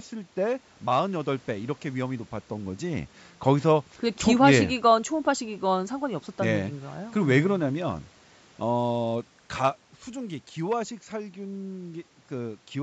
때 48배 이렇게 위험이 높았던 거지. 거기서 그게 예. 기화식이건 예. 초음파식이건 상관이 없었다는 예. 얘기인가요? 그리고 왜 그러냐면 어, 가, 수증기, 기화식 살균, 그,